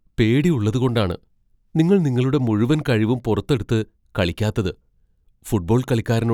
പേടി ഉള്ളത്കൊണ്ടാണ് നിങ്ങൾ നിങ്ങളുടെ മുഴുവൻ കഴിവും പുറത്തെടുത്ത് കളിക്കാത്തത്. ഫുട്ബോൾ കളിക്കാരനോട്